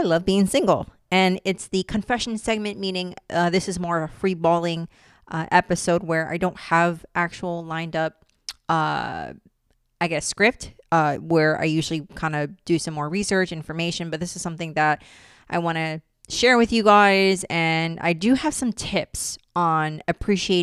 love being single. And it's the confession segment, meaning uh, this is more of a free balling uh, episode where I don't have actual lined up, uh, I guess, script uh, where I usually kind of do some more research information, but this is something that I want to share with you guys. And I do have some tips on appreciating